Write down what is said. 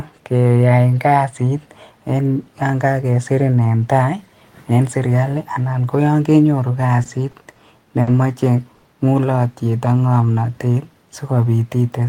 keyaen kasit yon kakesirin en tai en sirikali anan ko yon kenyoru kasit nemoche ngulotyet ak ngomnotet sikobit